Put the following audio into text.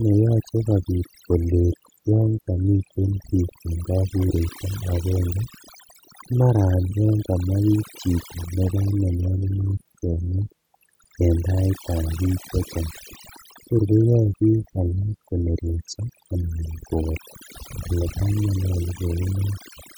neyoche kopit bolet yon kamiten biik en kabureito agenge ko mara anan yon kamwa kit chito nekamanyalunotkemwa en taitab biik chechang. Kokor koyae biik alak konerekso anan kowol kole kamanyalu kounon